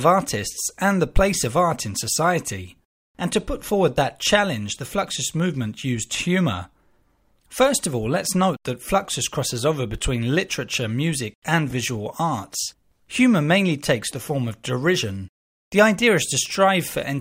of artists, and the place of art in society. And to put forward that challenge, the Fluxus movement used humour, First of all, let's note that Fluxus crosses over between literature, music, and visual arts. Humour mainly takes the form of derision. The idea is to strive for